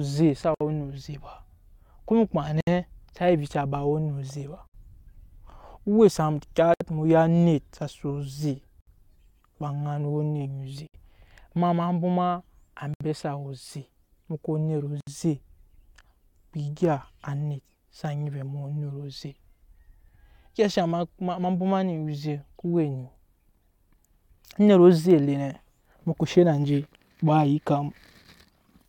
oze sa we onyi ze ba ko emu kpaa na ne sa nyi vica ba we onyi ze ba o we sa mu diggat emu ya onet sa she oze ba